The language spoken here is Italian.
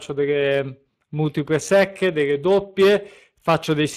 delle multiple secche, delle doppie, faccio dei